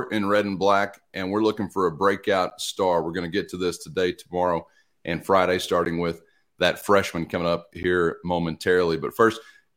in red and black, and we're looking for a breakout star. We're going to get to this today, tomorrow, and Friday, starting with that freshman coming up here momentarily. But first,